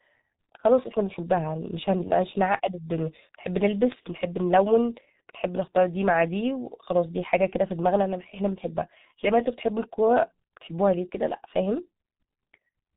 خلاص احنا بنحبها مش هن... مش هنعقد الدنيا بنحب نلبس بنحب نلون بنحب نختار دي مع دي وخلاص دي حاجه كده في دماغنا احنا احنا بنحبها زي ما انتوا بتحبوا الكوره بتحبوها ليه كده لا فاهم